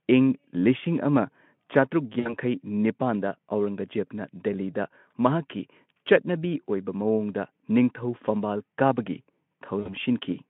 ꯏꯪ ꯂꯤꯁꯤꯡ ꯑꯃ ꯆꯥꯇ꯭ꯔꯨꯛ ꯌꯥꯡꯈꯩ ꯅꯤꯄꯥꯟꯗ ꯑꯧꯔꯪꯒꯖꯦꯕꯅ ꯗꯦꯜꯂꯤꯗ ꯃꯍꯥꯛꯀꯤ ꯆꯠꯅꯕꯤ ꯑꯣꯏꯕ ꯃꯋꯣꯡꯗ ꯅꯤꯡꯊꯧ ꯐꯝꯕꯥꯜ ꯀꯥꯕꯒꯤ ꯊꯧꯔꯝ ꯁꯤꯟꯈꯤ꯫